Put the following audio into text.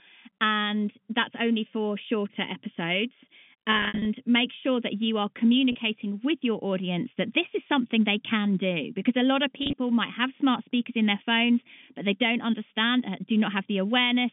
and that's only for shorter episodes. And make sure that you are communicating with your audience that this is something they can do because a lot of people might have smart speakers in their phones, but they don't understand, uh, do not have the awareness